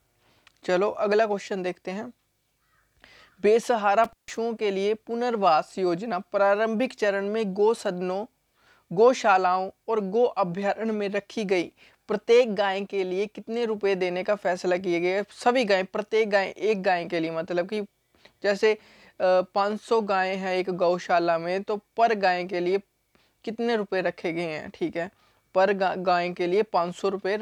चलो अगला क्वेश्चन देखते हैं बेसहारा पशुओं के लिए पुनर्वास योजना प्रारंभिक चरण में गो सदनों गौशालाओं और गो अभ्यारण्य में रखी गई प्रत्येक गाय के लिए कितने रुपए देने का फैसला किया गया सभी गाय प्रत्येक गाय एक गाय के लिए मतलब कि जैसे 500 गाय हैं एक गौशाला में तो पर गाय के लिए कितने रुपए रखे गए हैं ठीक है पर गाय के लिए पाँच सौ रुपये